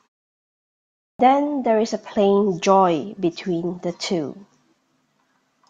Then there is a plain Joy between the two.